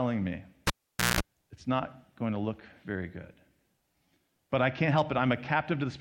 telling me it's not going to look very good. But I can't help it. I'm a captive to the